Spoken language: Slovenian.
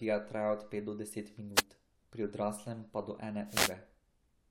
traja od pet do deset minut, pri odraslem pa do ene ure.